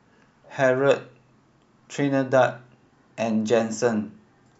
Harold Trinidad and Jensen